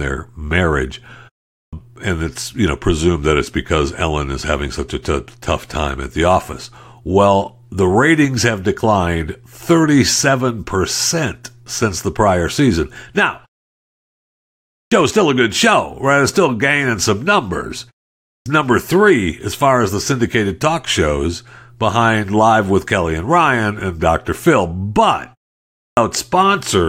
their marriage. Um, and it's you know presumed that it's because Ellen is having such a t- tough time at the office. Well, the ratings have declined 37% since the prior season. Now, show is still a good show, right? It's still gaining some numbers. number three as far as the syndicated talk shows behind Live with Kelly and Ryan and Dr. Phil. But without sponsors,